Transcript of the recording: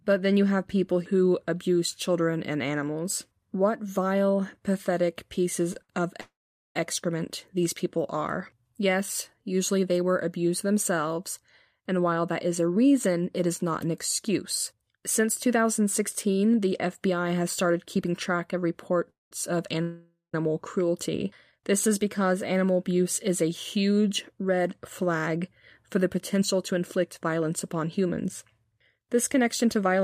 but then you have people who abuse children and animals. What vile, pathetic pieces of excrement these people are. Yes, usually they were abused themselves, and while that is a reason, it is not an excuse. Since 2016, the FBI has started keeping track of reports of animal cruelty. This is because animal abuse is a huge red flag for the potential to inflict violence upon humans. This connection to violence